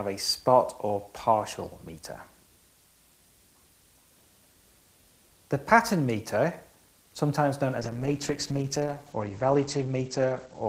a spot or partial meter. The pattern meter, sometimes known as a matrix meter or evaluative meter